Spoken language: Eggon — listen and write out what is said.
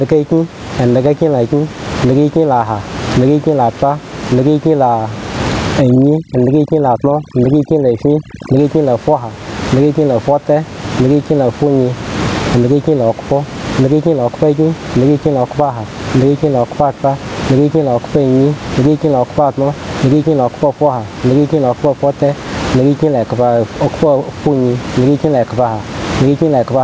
kyin, endhga kyin la kyin, endhga kyin la funyi dari, endhga kyin, enghga kyin la kyin, endhga kyin la h, endhga kyin lafin, endhga kyin la fuha, endhga kyin la fute, endhga kyin lafin, endhga kyin la fuha, endhga kyin la fute, endhga kyin la fungi, endhga kyin la khpo, endgkyin la khpo kyin, endhga kyin la khpo ha, endhga kyin la khpo tra, endhga kyin la khpo any, endhga kyin la khpo tno, endhga kyin la khpo fin, endhga kyin la khpo fuha, endhga kyin la khpo fute, endhga kyin la khpo e khpo funyi, endhga kyin la khpo eha, endhga